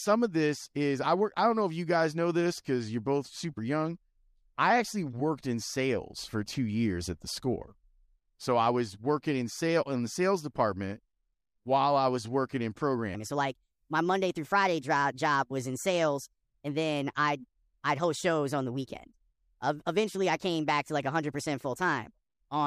some of this is I work. I don't know if you guys know this because you're both super young. I actually worked in sales for two years at the score, so I was working in sale in the sales department while I was working in programming. So like my Monday through Friday job was in sales, and then I'd I'd host shows on the weekend. eventually, I came back to like 100% full time on